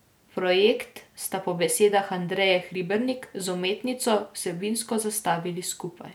Projekt sta po besedah Andreje Hribernik z umetnico vsebinsko zastavili skupaj.